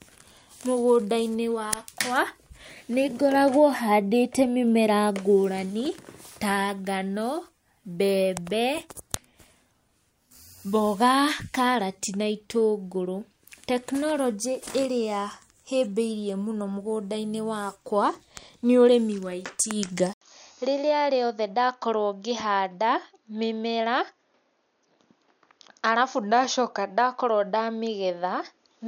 Mũgũnda- inĩ wakwa, nĩ ngoragwo handĩte mĩmera ngũrani, ta ngano, mbembe, mboga, karati na itũngũrũ, tekinoronjĩ ĩrĩa hĩbĩrie mũno mũgũnda - inĩ wakwa, nĩ ũrĩmi wa itinga, rĩrĩa rĩothe ndakorwo ngĩhanda, mĩmera, arabu ndacoka ndakorwo ndamĩgetha,